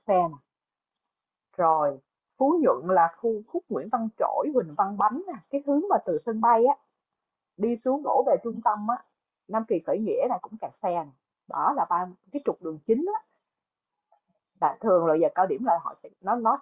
xe nè. Rồi Phú Nhuận là khu khúc Nguyễn Văn Trỗi, Huỳnh Văn Bánh nè, cái hướng mà từ sân bay á đi xuống đổ về trung tâm á, Nam Kỳ Khởi Nghĩa là cũng kẹt xe nè. Đó là ba cái trục đường chính là thường là giờ cao điểm là họ sẽ nó nó